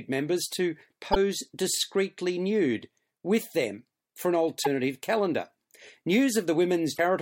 members to pose discreetly nude with them for an alternative calendar. News of the women's charitable